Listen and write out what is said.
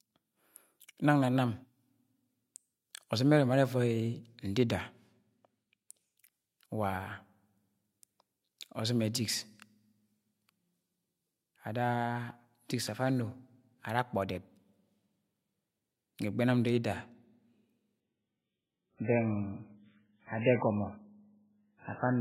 nang na nam ọzṫm ẹrẹ ẹma ni ẹvọi ndida wa ọzim ẹ disk ada disk ada disk afa ano ara akpa ọdẹd ga ẹgbẹ nam nre ida bẹng ada ẹgọmọ afa ano